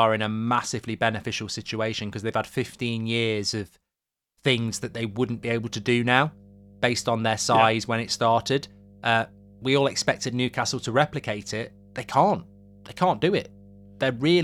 are in a massively beneficial situation because they've had 15 years of things that they wouldn't be able to do now based on their size yeah. when it started. Uh, we all expected Newcastle to replicate it. They can't. They can't do it. They're really